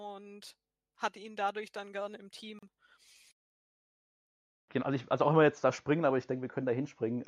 und hat ihn dadurch dann gerne im Team. Genau, also, ich, also auch wenn wir jetzt da springen, aber ich denke, wir können da hinspringen.